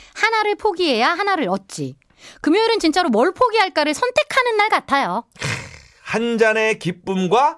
하나를 포기해야 하나를 얻지. 금요일은 진짜로 뭘 포기할까를 선택하는 날 같아요. 한 잔의 기쁨과